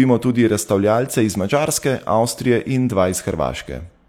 dobimo tudi razstavljavce iz Madžarske, Avstrije in dva iz Hrvaške.